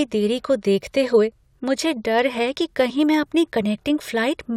देरी को देखते हुए मुझे डर है कि कहीं मैं अपनी कनेक्टिंग फ्लाइट